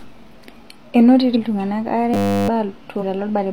enotito iltung'anak aare ilbaa lolbaribara